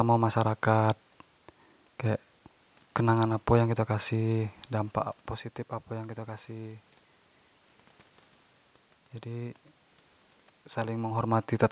masyarakat kek kenangan apo yang kito kasih, dampak positif apo yang kito kasih jadi saling menghormati